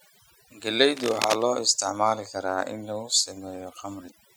Galaydu waxaa loo isticmaali karaa in lagu sameeyo khamri.